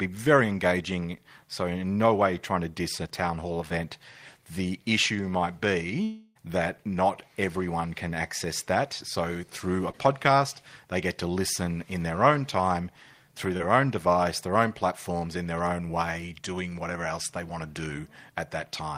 be very engaging. So in no way trying to diss a town hall event. The issue might be that not everyone can access that. So through a podcast, they get to listen in their own time through their own device, their own platforms, in their own way, doing whatever else they want to do at that time.